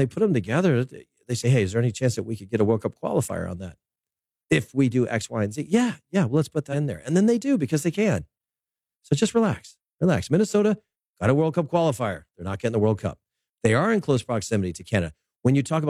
put them together, they say, hey, is there any chance that we could get a World Cup qualifier on that? if we do X, Y, and Z. Yeah, yeah, well, let's put in there. And then they do because they can. So just relax. Relax. Minnesota got a World Cup qualifier. They're not getting the World Cup. They are in close proximity to Canada. When you talk